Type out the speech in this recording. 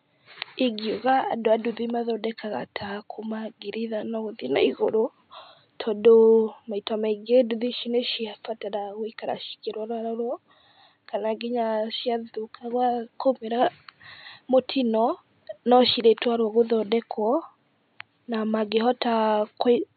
Ingiuga andũ a nduthi mathondekaga ta kuma ngiri ithano gũthiĩ na igũrũ , tondũ maita maingĩ nduthi ici nĩ cibataraga gũthiĩ ikĩrorarorwo, kana nginya ciathũka, kwa umĩra mũtino no cirĩtwarwo gũthondekwo, na mangĩhota